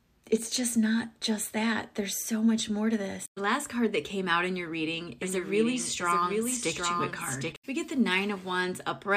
it's just not just that. There's so much more to this. The last card that came out in your reading is a really strong stick to it card. We get the Nine of Wands upright,